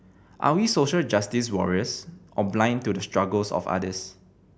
are we social justice warriors or blind to the struggles of others